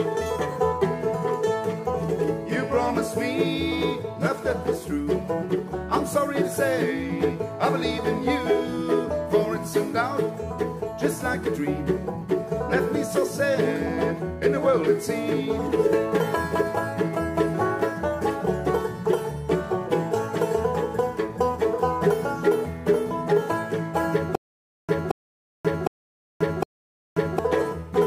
promised me love that was true sorry to say, I believe in you, for it soon out, just like a dream. Left me so sad in the world it seemed.